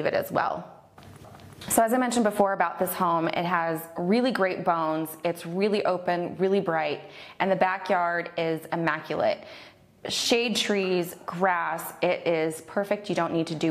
it as well. So as I mentioned before about this home, it has really great bones. It's really open, really bright, and the backyard is immaculate. Shade trees, grass, it is perfect. You don't need to do